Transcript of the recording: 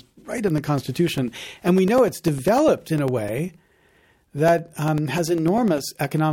right in the Constitution. And we know it's developed in a way that um, has enormous economic